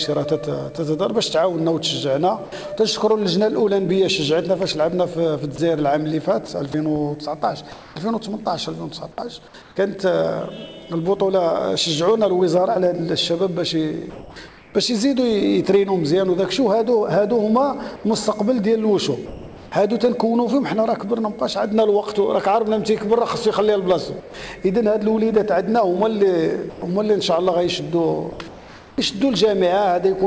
الشيء راه تتهضر باش تعاوننا وتشجعنا تنشكرو اللجنه الاولمبيه شجعتنا فاش لعبنا في, في الجزائر العام اللي فات 2019 2018 2019 كانت آه، البطوله شجعونا الوزاره على الشباب باش باش يزيدوا يترينوا مزيان وداك شو هادو هادو هما مستقبل ديال الوشو هادو تنكونوا فيهم حنا راه كبرنا مابقاش عندنا الوقت راك عارف ملي تيكبر راه خصو يخليها لبلاصتو اذا هاد الوليدات عندنا هما اللي هما اللي ان شاء الله غيشدوا يشدوا الجامعه هذا